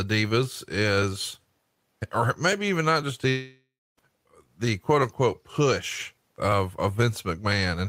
divas is, or maybe even not just the quote unquote push of, of Vince McMahon and